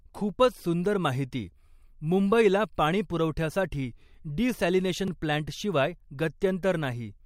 खुपच सुंदर माहीती मुंबईला पाणीपुरवठ्यासाठी डिसॅलिनेशन प्लँटशिवाय गत्यंतर नाही